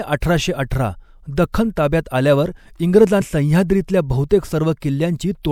अठराशे अठरा दख्खन ताब्यात आल्यावर इंग्रजांनी सह्याद्रीतल्या बहुतेक सर्व किल्ल्यांची